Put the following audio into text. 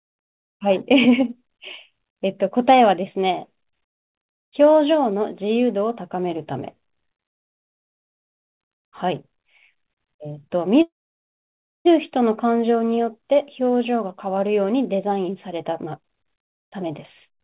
はい。えっと、答えはですね、表情の自由度を高めるため。はい。えっと、見る人の感情によって表情が変わるようにデザインされた、ま、ためです。